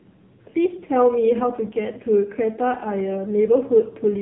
please tell me how to get to Kreta Ayer Neighbourhood Police